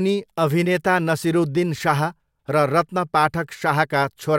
उनी अभिनेता नसिरुद्दिन शाह र रत्न पाठक शाहका छोरा